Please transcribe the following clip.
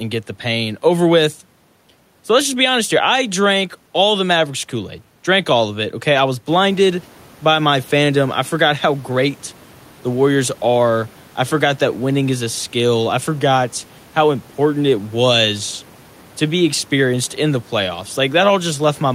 and get the pain over with. So let's just be honest here. I drank all the Mavericks Kool Aid, drank all of it. Okay, I was blinded by my fandom. I forgot how great the Warriors are. I forgot that winning is a skill. I forgot how important it was to be experienced in the playoffs. Like that all just left my